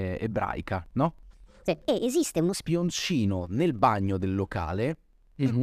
eh, ebraica, no? Sì. E esiste uno spioncino nel bagno del locale nel mm-hmm.